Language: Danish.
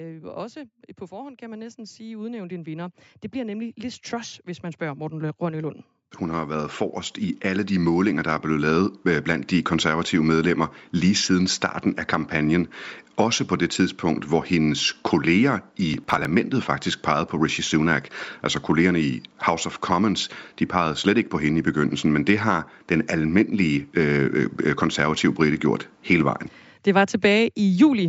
øh, også øh, på forhånd, kan man næsten sige, udnævnt en vinder. Det bliver nemlig Liz Truss, hvis man spørger Morten Rønnelund hun har været forrest i alle de målinger, der er blevet lavet øh, blandt de konservative medlemmer lige siden starten af kampagnen. Også på det tidspunkt, hvor hendes kolleger i parlamentet faktisk pegede på Rishi Sunak. Altså kollegerne i House of Commons, de pegede slet ikke på hende i begyndelsen, men det har den almindelige øh, øh konservative brite gjort hele vejen. Det var tilbage i juli,